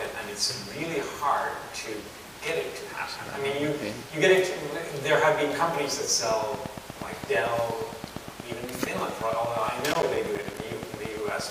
and it's really hard to get it to happen. I mean, you, you get it, to, there have been companies that sell, like Dell, even in Finland, although I know they do it in the US,